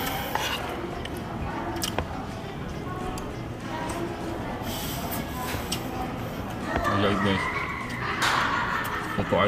ajaib guys soto